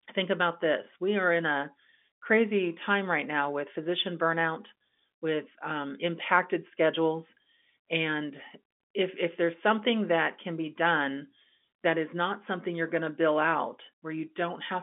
think about this. We are in a crazy time right now with physician burnout with um, impacted schedules. And if, if there's something that can be done that is not something you're going to bill out, where you don't have